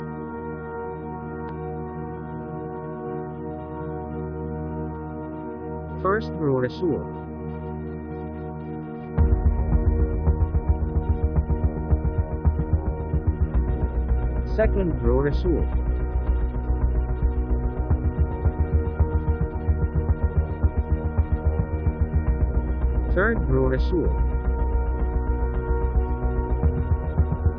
First draw result. Second draw result. Third row result.